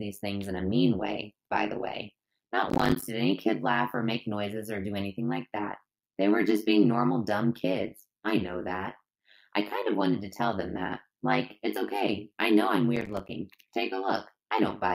these things in a mean way, by the way. Not once did any kid laugh or make noises or do anything like that. They were just being normal, dumb kids. I know that. I kind of wanted to tell them that. Like, it's okay. I know I'm weird looking. Take a look. I don't